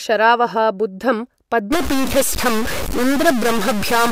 शरावः बुद्धं पद्मपीठस्ठम् इन्द्रब्रह्मभ्यां